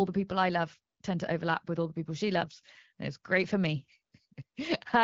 the people I love tend to overlap with all the people she loves. And it's great for me. I